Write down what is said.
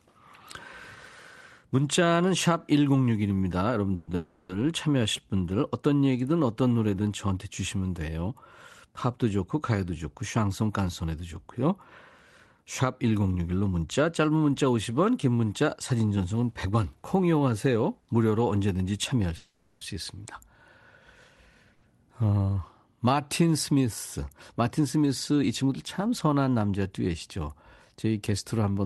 문자는 샵 1061입니다. 여러분들 참여하실 분들 어떤 얘기든 어떤 노래든 저한테 주시면 돼요. 팝도 좋고 가요도 좋고 샹송 깐손에도 좋고요. 샵 1061로 문자 짧은 문자 50원 긴 문자 사진 전송은 100원 콩 이용하세요. 무료로 언제든지 참여할 수 있습니다. 어, 마틴 스미스 마틴 스미스 이 친구들 참 선한 남자 듀엣이죠. 저희 게스트로 한번